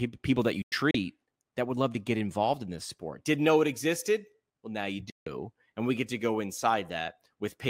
people that you treat that would love to get involved in this sport. Didn't know it existed? Well, now you do. And we get to go inside that with